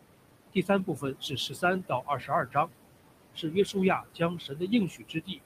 第三部分是十三到二十二章，是约书亚将神的应许之地